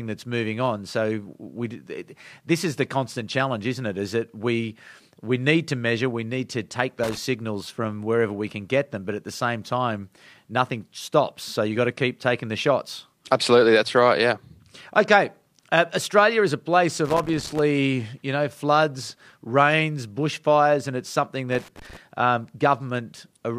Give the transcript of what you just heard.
that's moving on. So we, this is the constant challenge, isn't it? Is that we, we need to measure, we need to take those signals from wherever we can get them, but at the same time, nothing stops. So you've got to keep taking the shots. Absolutely, that's right, yeah. Okay, uh, Australia is a place of obviously, you know, floods, rains, bushfires, and it's something that um, government, uh,